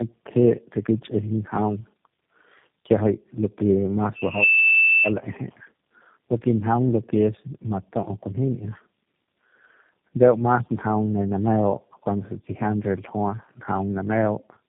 kje re kichꞌijiñ njaung kiajai lo ke mas bajau kichꞌijiñ ka laeje porke njaung lo ke es matu'u kunjia ndeu mas njaung ne nameu kuanse tijian re ljua njaung nameu